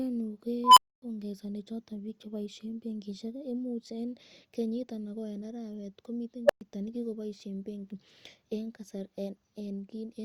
yuu kebongesoni choton biik cheboishen benkishek, imuch en kenyit anan ko en arawet komiten chito nekikoboishen benki en